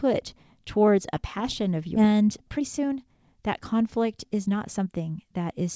put towards a passion of and pretty soon that conflict is not something that is